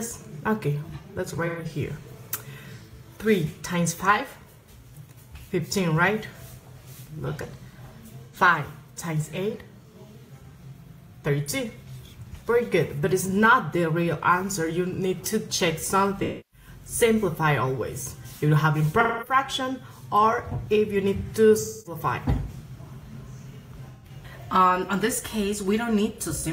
this Okay, let's write here. 3 times 5, 15, right? Look at 5 times 8, 32. Very good, but it's not the real answer. You need to check something. Simplify always. If you have improper fraction or if you need to simplify. Um, on this case, we don't need to